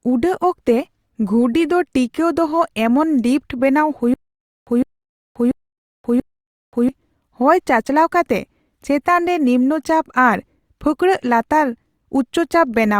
ᱩᱰᱟᱹᱜ ᱚᱠᱛᱮ ᱜᱷᱩᱨᱰᱤ ᱫᱚ ᱴᱤᱠᱟᱹᱣ ᱫᱚᱦᱚ ᱮᱢᱚᱱ ᱞᱤᱯᱷᱴ ᱵᱮᱱᱟᱣ ᱦᱩᱭᱩᱜ ᱦᱚᱭ ᱪᱟᱪᱟᱞᱟᱣ ᱠᱟᱛᱮ, ᱪᱮᱛᱟᱱ ᱨᱮ ᱱᱤᱢᱱᱚᱪᱟᱯ ᱟᱨ ᱯᱷᱟᱸᱠᱲᱟᱹᱜ ᱞᱟᱛᱟᱨ ᱩᱪᱪᱚᱪᱟᱯ ᱵᱮᱱᱟᱣ